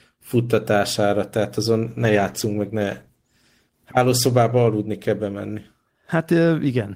futtatására, tehát azon ne játszunk, meg ne hálószobába aludni kell bemenni. Hát igen.